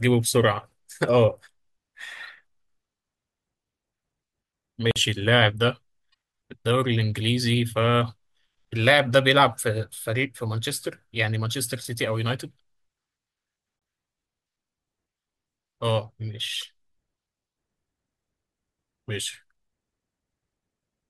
هتجيبه بسرعة اه ماشي اللاعب ده في الدوري الانجليزي فاللاعب ده بيلعب في فريق في مانشستر يعني مانشستر سيتي او يونايتد اه مش مش